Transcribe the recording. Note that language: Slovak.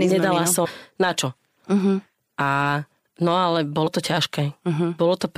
Nedala nami, som na čo. Uh-huh. A no ale bolo to ťažké. Uh-huh. Bolo to pre